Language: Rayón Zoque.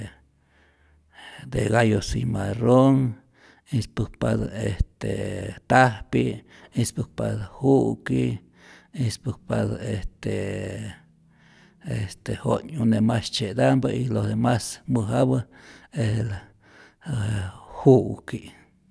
de gallo cimarron, ispäkpatä estee tajpi, ispäkpatä ju'ki, ispäkpatä est jo'nyune mas tzye'ta'mpä y lo demas mäjapä es de la jää ju'ki.